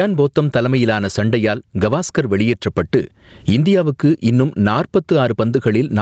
Ian Botham தலைமையிலான சண்டையால் கவாஸ்கர் வெளியேற்றப்பட்டு, இந்தியாவுக்கு இன்னும் நாற்பத்து ஆறு பந்துகளில்